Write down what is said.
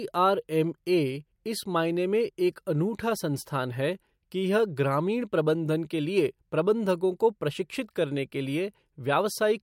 IRMA इस मायने में एक अनूठा संस्थान है कि यह ग्रामीण प्रबंधन के लिए प्रबंधकों को प्रशिक्षित करने के लिए व्यावसायिक